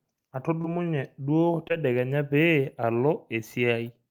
Atudumunye duo tadekenya pee alo esia .